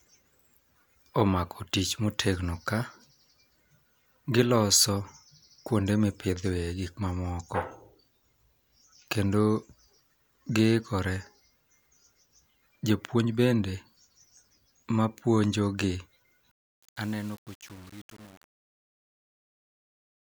omako tich motegno ka, giloso kuonde mipidhe gik mamoko kendo giikore. Japuonj bende mapuonjo gi aneno kochung' rito mondo gitiek loso